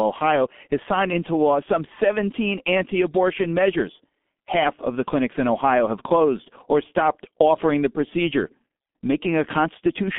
Ohio, has signed into law some 17 anti abortion measures. Half of the clinics in Ohio have closed or stopped offering the procedure. Making a constitutional